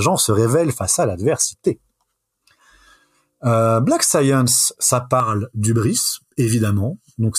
gens se révèle face à l'adversité. Euh, Black Science, ça parle d'ubris, évidemment. Donc